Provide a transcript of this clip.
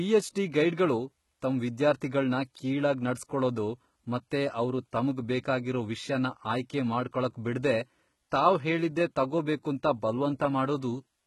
PhD. ಗೈಡ್ಗಳು ತಮ್ ವಿದ್ಯಾರ್ಥಿಗಳ್ನ ಕೀಳಾಗ್ ನಡ್ಸ್ಕೊಳದು ಮತ್ತೆ ಅವ್ರು ತಮ್ಗ್ ಬೇಕಾಗಿರೋ ವಿಷ್ಯನ ಆಯ್ಕೆ ಮಾಡ್ಕೊಳಕ್ ಬಿಡ್ದೇ ತಾವ್ ಹೇಳಿದ್ದೇ ತಗೊಬೇಕೂಂತ ಬಲ್ವಂತ ಮಾಡೋದು